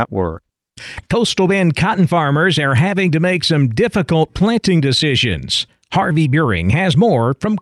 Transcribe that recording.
Network. Coastal Bend cotton farmers are having to make some difficult planting decisions. Harvey Buring has more from